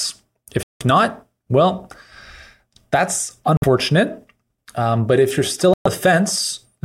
If not, well, that's unfortunate. Um, but if you're still on the fence,